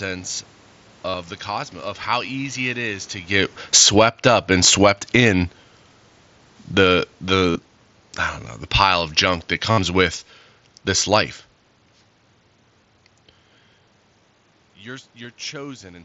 of the cosmos of how easy it is to get swept up and swept in the the I don't know the pile of junk that comes with this life. You're you're chosen and